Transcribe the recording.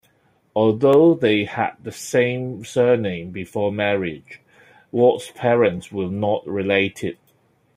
Although they had the same surname before marriage, Ward's parents were not related.